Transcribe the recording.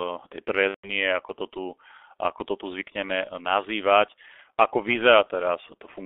tej prvej línie, ako to tu ako to tu zvykneme nazývať. Ako vyzerá teraz to